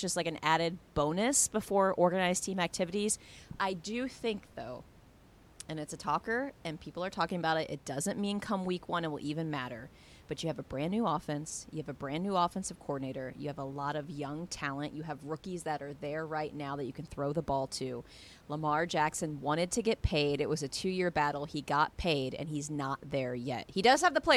just like an added bonus before organized team activities. I do think though and it's a talker and people are talking about it. It doesn't mean come week one it will even matter. But you have a brand new offense, you have a brand new offensive coordinator, you have a lot of young talent, you have rookies that are there right now that you can throw the ball to. Lamar Jackson wanted to get paid. It was a two year battle. He got paid and he's not there yet. He does have the